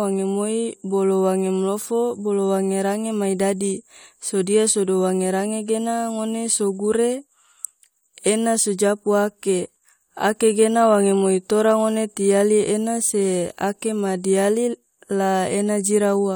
wange moi bolo wange mlofo bolo wange range mai dadi, sodia sodo wange range gena ngone so gure ena sojapu ake, ake gena wange moi tora ngone tiyali ena se ake ma dialil la ena jira ua.